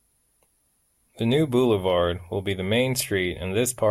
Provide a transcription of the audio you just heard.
The new boulevard will be the main street in this part of